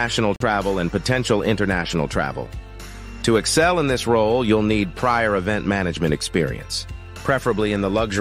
national travel and potential international travel. To excel in this role, you'll need prior event management experience, preferably in the luxury